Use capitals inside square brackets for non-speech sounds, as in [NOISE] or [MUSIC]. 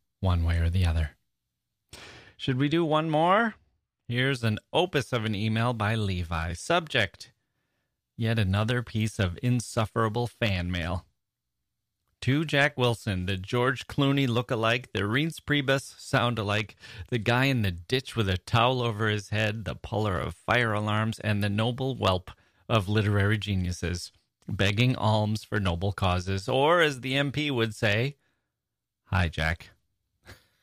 one way or the other. Should we do one more? Here's an opus of an email by Levi. Subject Yet another piece of insufferable fan mail to Jacke Wilson, the George Clooney look-alike, the Reince Priebus sound-alike, the guy in the ditch with a towel over his head, the puller of fire alarms, and the noble whelp of literary geniuses, begging alms for noble causes, or as the MP would say, "Hi, Jack." [LAUGHS]